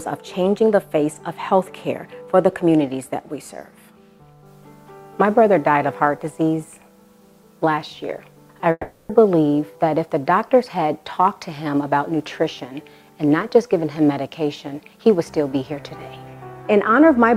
of changing the face of healthcare for the communities that we serve. My brother died of heart disease last year. I believe that if the doctors had talked to him about nutrition and not just given him medication, he would still be here today. In honor of my